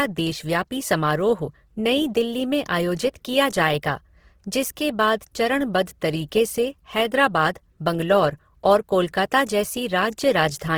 देशव्यापी समारोह नई दिल्ली में आयोजित किया जाएगा, जिसके बाद चरणबद्ध तरीके से हैदराबाद, बंगलौर और कोलकाता जैसी राज्य राजधानियों